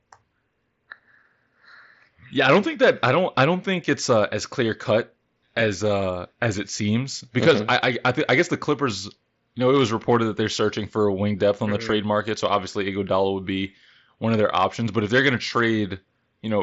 Yeah, I don't think that I don't I don't think it's uh, as clear cut as uh as it seems because mm-hmm. I I I, th- I, guess the Clippers you know it was reported that they're searching for a wing depth on the mm-hmm. trade market so obviously Iguodala would be one of their options but if they're going to trade you know